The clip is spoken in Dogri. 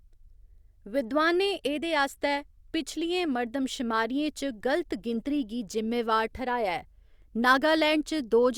विद्वानें एह्‌‌‌दे आस्तै पिछलियें मर्दमशमारियें च गल्त गिनतरी गी जिम्मेवार ठैह्‌राया ऐ, नागालैंड च दो